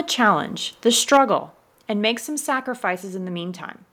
challenge, the struggle, and make some sacrifices in the meantime?